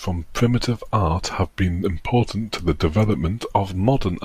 from primitive art has been important to the development of modern